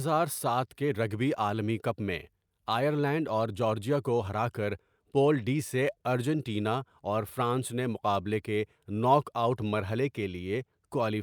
ہزار سات کے رگبی عالمی کپ میں، آئر لینڈ اور جارجیا کو ہراکر پول ڈی سے ارجنٹینا اور فرانس نے مقابلے کے ناک آوٴٹ مرحلے کے لیے کوالیفائی